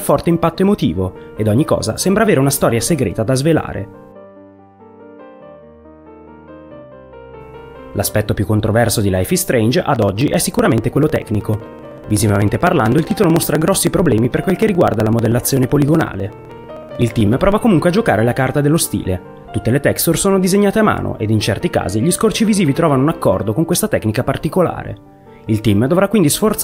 forte impatto emotivo, ed ogni cosa sembra avere una storia segreta da svelare. L'aspetto più controverso di Life is Strange ad oggi è sicuramente quello tecnico. Visivamente parlando, il titolo mostra grossi problemi per quel che riguarda la modellazione poligonale. Il team prova comunque a giocare la carta dello stile. Tutte le texture sono disegnate a mano ed in certi casi gli scorci visivi trovano un accordo con questa tecnica particolare. Il team dovrà quindi sforzarsi